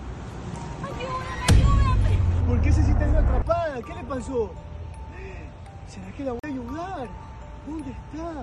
¿Por qué Ceci está atrapada? ¿Qué le pasó? ¿Será que la voy a ayudar? ¿Dónde está?